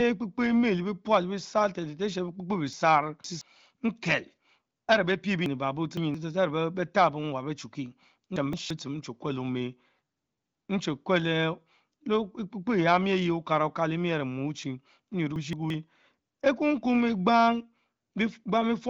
ekpepkeh ime, bepyal, besarr, thtech teh tehh nohero bekpekpek besiesar nkel arch beh Die benyin ebabo bechukie are be taurh Agar boh beohukie; nshen nche Kuel leh ekpekpeh eyamrie eyeh Okara okalemis aré mom uchie, nyuorr ekubushi, Kumkum beqbang befur